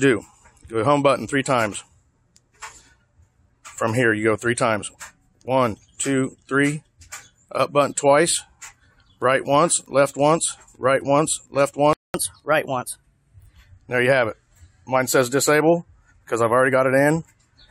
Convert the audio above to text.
do. You go home button three times. From here, you go three times. One, two, three. Up button twice. Right once, left once, right once, left once, right once. There you have it. Mine says disable because I've already got it in.